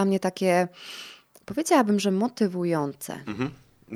mnie takie, powiedziałabym, że motywujące. Mhm. No